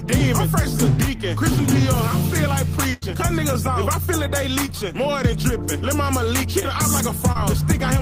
demons. I'm fresh as a deacon. Christian Dior, I feel like preaching. Cut niggas off. If I feel it, they leeching. More than dripping. Let mama leak Shit, I'm like a frog. The stick got him